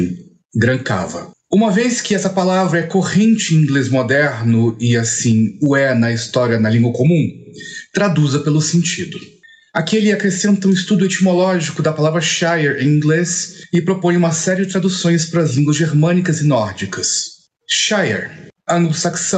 Grancava. Uma vez que essa palavra é corrente em inglês moderno e assim o é na história na língua comum, traduza pelo sentido. Aqui ele acrescenta um estudo etimológico da palavra shire em inglês e propõe uma série de traduções para as línguas germânicas e nórdicas. Shire, anglo-saxão,